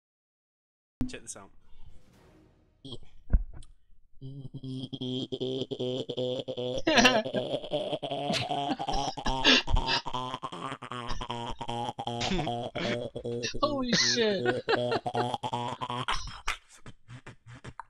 Check this out. Holy shit!